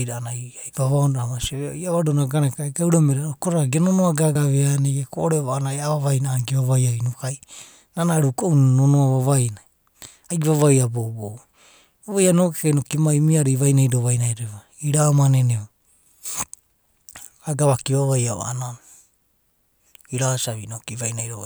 vaida a’anana ai vavao nida vasia. ake veo ivaru na agana va a’anana ega urame da uko dada genonoa va. nana ero uko una enonoa vavaina noku ai ivavaia boubou va. Ivavaia noku eka imai imi ado imi ava ivain ai do vainai do vainai do va a’a govaka i’vai nai do vainai do va a’a gavaka i’va vaia va anana i’ra sia va inainai